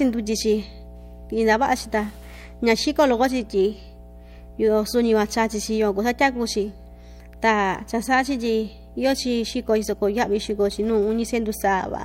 ndutyi‑chi yinda'a va'a‑chi ta ñasiko loko‑chi tyi yo'o suu‑ñi van chachi‑chi yukuan kuu chatyaku‑chi ta cha‑sa'a‑chi tyi iyo‑chi xiko‑chi soko ya'vi xiko‑chi nuu uñi siendu sava.